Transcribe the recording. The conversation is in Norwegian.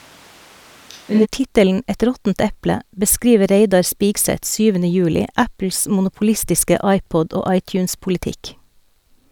Under tittelen "Et råttent eple" beskriver Reidar Spigseth syvende juli Apples monopolistiske iPod- og iTunes-politikk.